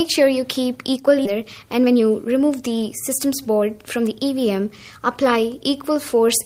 Make sure you keep equally together and when you remove the systems board from the EVM, apply equal force